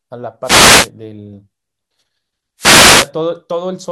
a la parte de- del O sea, todo, todo el